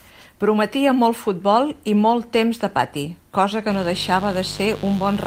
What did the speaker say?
Prometia molt futbol i molt temps de pati, cosa que no deixava de ser un bon reclam.